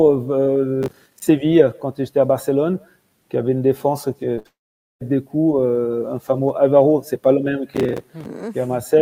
Séville quand j'étais à Barcelone, qui avait une défense qui faisait des coups. un fameux Alvaro, c'est pas le même qu'à mm. Marseille.